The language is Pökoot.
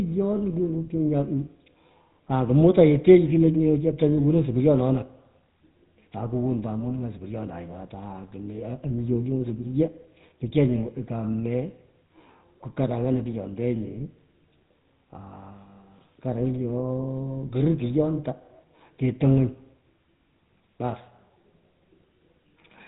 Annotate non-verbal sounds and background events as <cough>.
ngiyon kwith, <hesitation> aku muta yetei kleach chestanyi, wuno sopuryonona akowan put menengan supuryonana pat anyii yoo kewunon. Sopuryo kucheny мnyu kamee kukarangan angiyontenyii arah kar angiyoon nguyendo. Kituwit, bos